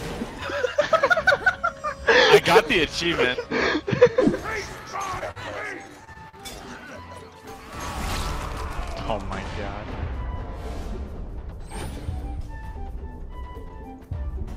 I got the achievement. Oh my god.